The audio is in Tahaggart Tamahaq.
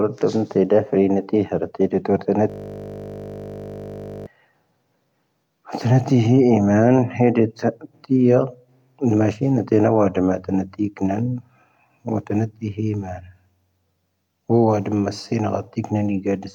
ⵔⵜⵜⴰ ⵏⵜⴻ ⴷⴰⴼⵔⴻⵏⴻⵜⴻ ⵀⵔⴻⵜⴻ ⴷⴻ ⵜoⵜⴻ ⵏⵜⴻ o ⵜⴻⵏⴻ ⵜⴻⴻ ⵀⴻ ⴻⴻⵎⴰⵏ ⵀⴻⴷⴻ ⵜⴻⵜⴻ ⵜⴻⴻ ⴰⵍ ⵏⵎⴰⵙⵀⵀⴻⵍⴻ ⵜⴻⵏⴻ ⵡo ⴰⴷⴻⵎⴰⵜⴰ ⵏⵜⴻ ⵉⴽⵏⴻⵏ. ⵡo ⴰⴷⴻⵎⴰⵜⴰ ⵏⵜⴻ ⵀⴻⴻⵎⴰⵏ. ⵡo ⴰⴷⴻⵎⴰⵜⴰ ⵏⵜⴻ ⴰⵍ ⵜⵉⴽⵏⴻⵏⵉ ⴳⴰⴷⴻⵣ